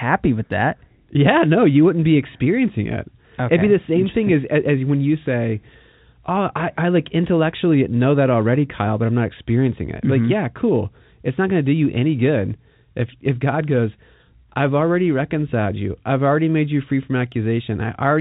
happy with that. Yeah, no, you wouldn't be experiencing it. Okay. It'd be the same thing as as when you say, "Oh, I, I like intellectually know that already, Kyle, but I'm not experiencing it." Mm-hmm. Like, yeah, cool. It's not going to do you any good if if God goes, "I've already reconciled you. I've already made you free from accusation. I already